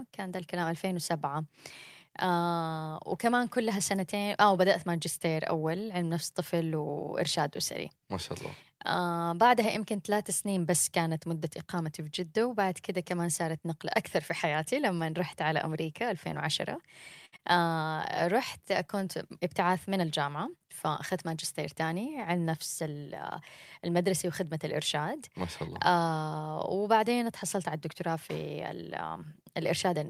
كان ذا الكلام 2007 آه وكمان كلها سنتين اه وبدات ماجستير اول علم نفس طفل وارشاد اسري ما شاء الله آه بعدها يمكن ثلاث سنين بس كانت مده اقامتي في جده وبعد كده كمان صارت نقله اكثر في حياتي لما رحت على امريكا 2010 آه رحت كنت ابتعاث من الجامعه فاخذت ماجستير ثاني عن نفس المدرسه وخدمه الارشاد ما شاء الله آه وبعدين تحصلت على الدكتوراه في الارشاد